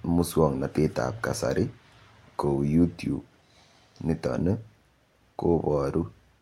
muswongnotet ap kasari kou YouTube niton koboru